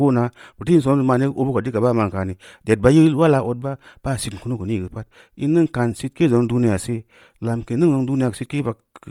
ko’o na’a bə tə ən son ma’an ye’ gə o’ rə ko’o baa ma’an ko’a né dite ba’a yilwa’a ot ba’a ba’a sit kunuu kə ni’i gə pa’at an niŋ ka’an ozəŋ duniya sitke ba’a